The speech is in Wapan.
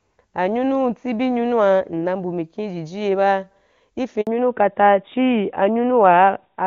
anyunu tsibi nyunua nna mpu mikin jiji ye ba i fen nyunu kata chi nyunu